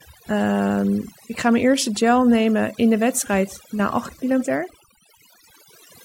Ehm, ik ga mijn eerste gel nemen in de wedstrijd na 8 kilometer.